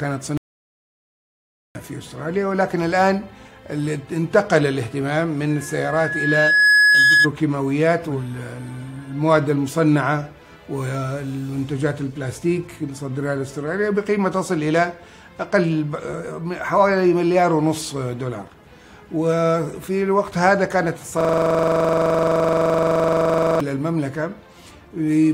كانت صناعة في أستراليا ولكن الآن انتقل الاهتمام من السيارات إلى البتروكيماويات والمواد المصنعة والمنتجات البلاستيك نصدرها لاستراليا بقيمة تصل إلى أقل حوالي مليار ونص دولار وفي الوقت هذا كانت الصادرات إلى المملكة